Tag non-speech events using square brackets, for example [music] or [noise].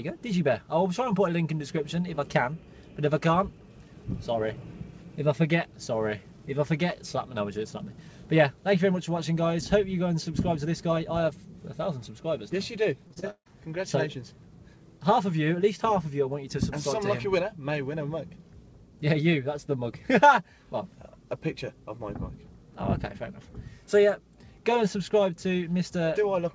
you go, DigiBear. I'll try and put a link in description if I can, but if I can't, sorry. If I forget, sorry. If I forget, slap me. No, it's slap me. But yeah, thank you very much for watching, guys. Hope you go and subscribe to this guy. I have a thousand subscribers. Now. Yes, you do. So, yes, congratulations. So half of you, at least half of you, I want you to subscribe. And some to lucky him. winner may win a mug. [laughs] Yeah, you. That's the mug. [laughs] well, a picture of my mug. Oh, okay, fair enough. So yeah, go and subscribe to Mr. Do I look